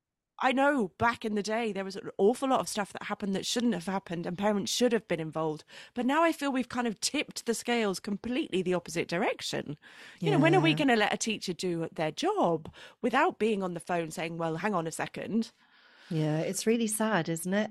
I know back in the day there was an awful lot of stuff that happened that shouldn't have happened and parents should have been involved. But now I feel we've kind of tipped the scales completely the opposite direction. You know, when are we going to let a teacher do their job without being on the phone saying, well, hang on a second? Yeah, it's really sad, isn't it?